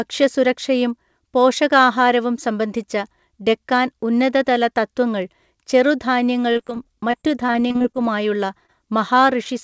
ഭക്ഷ്യ സുരക്ഷയും പോഷകാഹാരവും സംബന്ധിച്ച ഡെക്കാൻ ഉന്നത തല തത്വങ്ങൾ ചെറുധാന്യങ്ങൾക്കും മറ്റു ധാന്യങ്ങൾക്കുമായുള്ള മഹാഋഷി